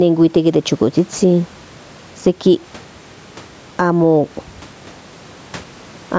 kinenhuiteki de chukozhizhin seki